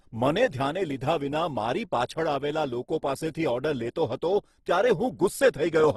બેકરીમાં મને ધ્યાને લીધા વિના મારી પાછળ આવેલા લોકો પાસેથી ઓર્ડર લેતો હતો ત્યારે હું ગુસ્સે થઈ ગયો